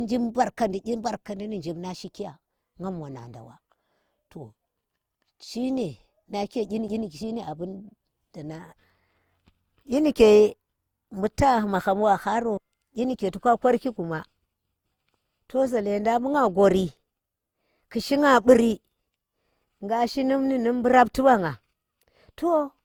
jib mbar kadi, bi mbarkandi ni jimnang shikiya gham mona nda ba to shine nake kyi shine abun dana kyi nike buta mag ham wa haro, kyi ike to ka khorki guma, to za, ledag buga gori, ki shiga buri, gashi numn ni um bu rafti banga to